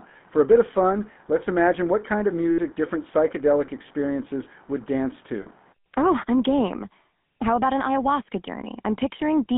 for a bit of fun, let's imagine what kind of music different psychedelic experiences would dance to. Oh, I'm game. How about an ayahuasca journey? I'm picturing deep